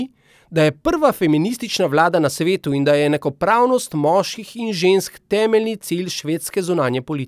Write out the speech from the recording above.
da je prva feministična vlada na svetu in da je enakopravnost moških in žensk temeljni cilj švedske zunanje